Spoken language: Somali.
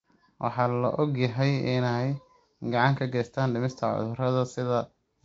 waxaa la og yahay in ay gacan ka geysato dhimista cudurrada sida